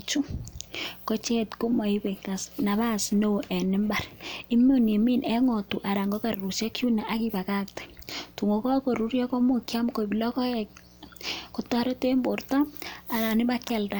ko icheget komoibe Napa's newoo en imbaar. Imuch iimin en ng'otwaa anan ko kererusiek yun ak ibakaktee, kotun koruryoo koimuch kiam koik logoek. Kotoret en bortoo anan ibakialdaa